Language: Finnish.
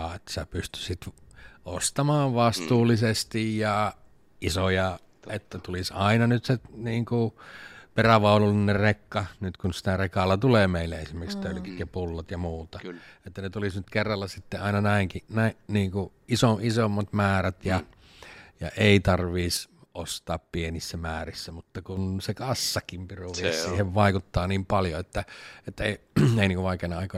että sä pystyisit ostamaan mm. vastuullisesti ja isoja, että tulisi aina nyt se niin kuin, perävaunullinen rekka, nyt kun sitä rekalla tulee meille esimerkiksi mm. tölkit ja muuta. Kyllä. Että ne tulisi nyt kerralla sitten aina näinkin, näin, niin kuin iso, isommat määrät ja, mm. ja ei tarvitsisi ostaa pienissä määrissä, mutta kun se kassakin piru, se siihen on. vaikuttaa niin paljon, että, että ei, ei niin kuin vaikeana aikoina